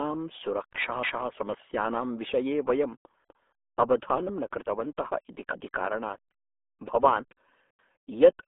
सुरक्षासमस्यानां विषये वयम् अवधानं न कृतवन्तः इति कारणात् भवान् यत्